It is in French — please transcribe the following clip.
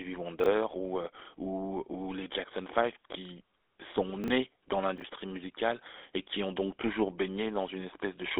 Wonder euh, ou, les Jackson Five qui sont nés dans l'industrie musicale et qui ont donc toujours baigné dans une espèce de show